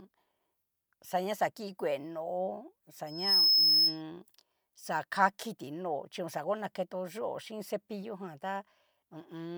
xaña xa kikue nó'o xaña ho o on. xaka kiti nó'o chi oxa ho naketo yuo xhin cepillo jan ta hu u un.